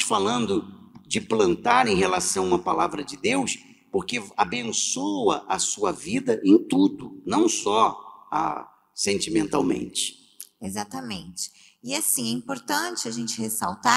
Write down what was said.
falando de plantar em relação a uma palavra de Deus, porque abençoa a sua vida em tudo, não só a, sentimentalmente. Exatamente. E assim, é importante a gente ressaltar